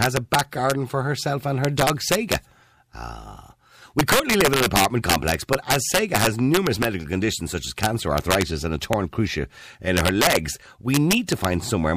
has a back garden for herself and her dog Sega. Ah. We currently live in an apartment complex, but as Sega has numerous medical conditions such as cancer, arthritis, and a torn cruciate in her legs, we need to find somewhere